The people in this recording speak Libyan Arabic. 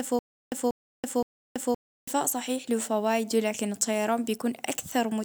هلبا